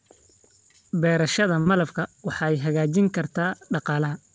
Beerashada malabka waxay hagaajin kartaa dhaqaalaha.